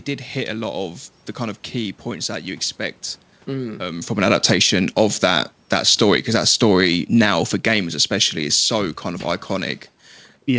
did hit a lot of the kind of key points that you expect mm. um, from an adaptation of that that story because that story now for gamers especially is so kind of iconic.